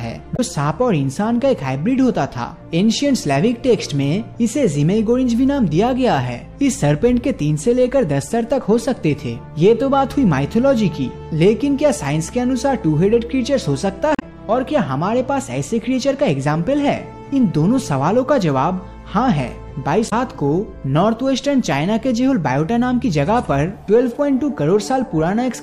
है जो सांप और इंसान का एक हाइब्रिड होता था एंशियंट स्लेविक टेक्स्ट में इसे जिमे गोरिंज भी नाम दिया गया है इस सरपेंट के तीन से लेकर दस सर तक हो सकते थे ये तो बात हुई माइथोलॉजी की लेकिन क्या साइंस के अनुसार टू हेडेड क्रीचर्स हो सकता और क्या हमारे पास ऐसे क्रीचर का एग्जाम्पल है इन दोनों सवालों का जवाब हाँ है बाईस को नॉर्थ वेस्टर्न चाइना के जेहुल बायोटा नाम की जगह पर 12.2 करोड़ साल पुराना एक